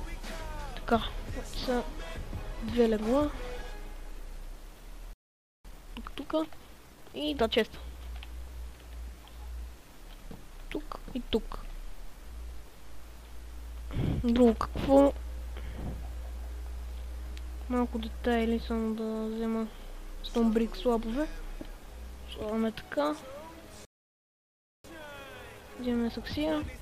Така, са две легла. Тук, тук. И да, често. Тук и тук. Друго какво? Малко детайли само да взема стомбрик слабове. Слагаме така. Idziemy Suxia.